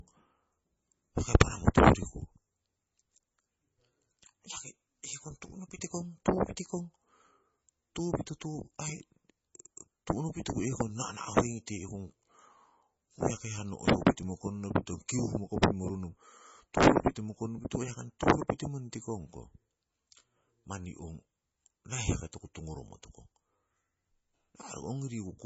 Ho kai paramo tiworiko, yaki ehkong tu'nupitikong tupitikong, tupito tu aii tu'nupitiku ehkng na'na'hoingite ehkong, ho yaki hiya no'heupitimo konnopiton, kiuhmo kopimmo rono tuhrupitimo konnopitimo rono, ho yaki tuhrupitimo nutikongko, manni ong naiheko toku tungoromo tukong, aii ongi riku